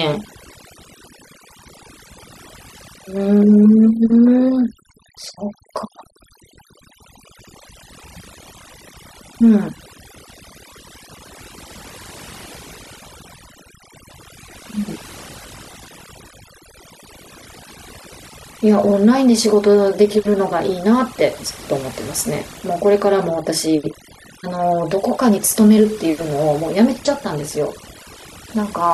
円。うーん、そっか。うん。うんいや、オンラインで仕事できるのがいいなってずっと思ってますね。もうこれからも私、あの、どこかに勤めるっていうのをもうやめちゃったんですよ。なん